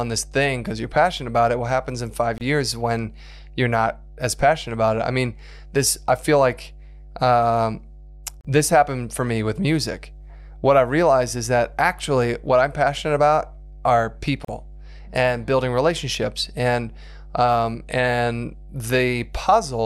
on this thing because you're passionate about it, what happens in five years when you're not as passionate about it. I mean, this I feel like um, this happened for me with music. What I realized is that actually what I'm passionate about are people and building relationships and um, and the puzzle.